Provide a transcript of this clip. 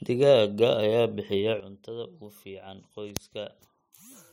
Digaagga ayaa bixiya cuntada ugu fiican qoyska.